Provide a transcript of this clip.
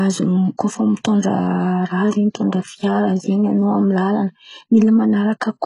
mahazo kô fa mitondra raha zen̈y. Mitondra fiara zen̈y an̈ao, am-lalan̈a, mila man̈araka